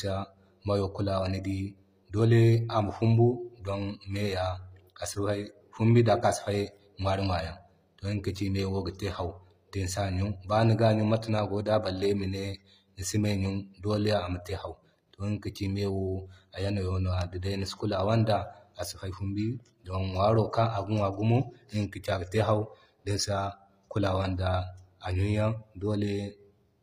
mayo kulawa ni dii dole ama fumbu don me ya asi fay fumbi zama asi fay ŋwari ŋwa yan. To iga ka ci ne wo ga te hau, te samo baniga ɲun mate no a goda balle mine nisa me ɲun dole ama te hau. To iŋga ka ci newo a yanayo no di day nisi kulawan da a si fay fumbi don ŋwaro kan aga ŋwa gumo iŋga kaci aga te hau din si kulawan da a ɲuniyan dole.